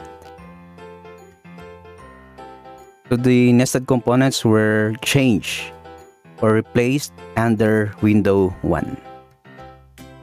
So the nested components were changed or replaced under window 1.